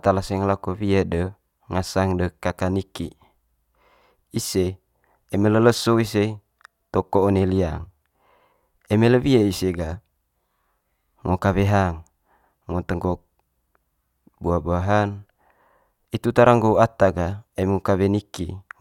ata laseng lako wie'd de ngasang kaka niki. Ise eme le leso ise toko one liang, eme le wie ise ga ngo kawe hang, ngo tenggok buah buahan. Itu tara nggo gah ata eme ngo kawe niki